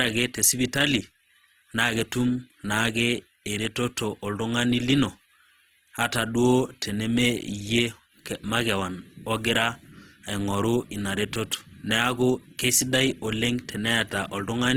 te sipitali, naaketum naake eretoto oltung'ani lino, ata duo nabo mee iyie makewon ogira aing'oru ina retoto, neaku kesidai oleng' teneata oltung'ani